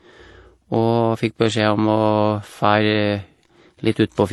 Og fikk beskjed om å fær litt utpå